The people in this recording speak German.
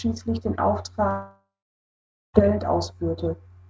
schließlich den Auftrag, zufriedenstellend ausführte.